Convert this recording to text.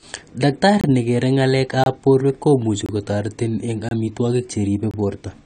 Daktari nekero ng'alek ap porwek, komuchi kotaretin eng' �amitwakiik che ripei port